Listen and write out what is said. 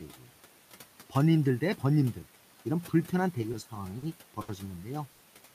되지요. 번님들 대 번님들 이런 불편한 대결 상황이 벌어진 건데요.